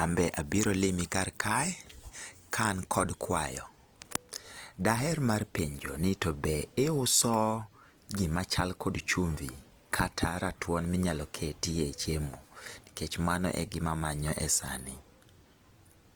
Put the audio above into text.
ambe abiro limi kar kae ka an kod kwayo. Daher mar penjo ni to be iuso gima chal kod chumbi kata ratuon minyalo ketie chiemo?. Nikech mano e gima manyo e sani